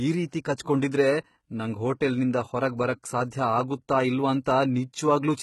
ಈ ರೀತಿ ಕಚ್ ಕೊಂಡಿದ್ರೆ ನಂಗ್ ಹೋಟೆಲ್ನಿಂದ ಹೊರಗ್ ಬರಕ್ ಸಾಧ್ಯ ಆಗುತ್ತಾ ಇಲ್ವಂತ ನಿಜ್ವಾಗ್ಲೂ